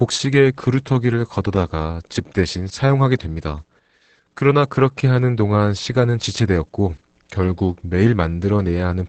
곡식의 그루터기를 걷어다가집 대신 사용하게 됩니다. 그러나 그렇게 하는 동안 시간은 지체되었고 결국 매일 만들어내야 하는